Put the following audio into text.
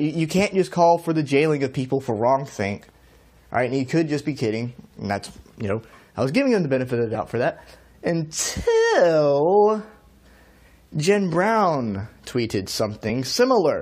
you, you can't just call for the jailing of people for wrong think. All right, and he could just be kidding, and that's you know I was giving him the benefit of the doubt for that until Jen Brown tweeted something similar,